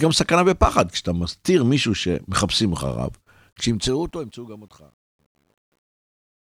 גם סכנה ופחד כשאתה מסתיר מישהו שמחפשים אחריו. כשימצאו אותו, ימצאו גם אותך. זאת אומרת, אני לא רוצה לחטוף.